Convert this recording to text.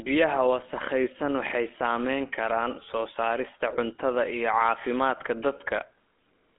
Biyaha wasakhaysan waxay saameyn karaan soo saarista cuntada iyo caafimaadka dadka.